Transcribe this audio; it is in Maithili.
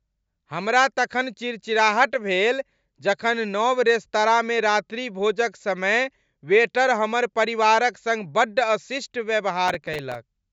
हमरा तखन चिड़चिड़ाहट भेल जखन नव रेस्तराँमे रात्रिभोजक समय वेटर हमर परिवारक सङ्ग बड्ड अशिष्ट व्यवहार कयलक।